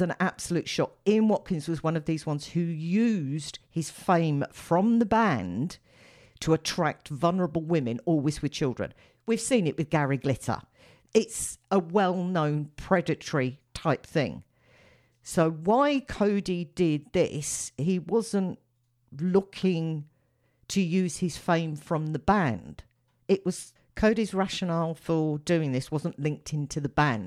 an absolute shock. Ian Watkins was one of these ones who used his fame from the band to attract vulnerable women, always with children. We've seen it with Gary Glitter. It's a well known predatory type thing. So, why Cody did this, he wasn't looking to use his fame from the band. It was Cody's rationale for doing this wasn't linked into the band,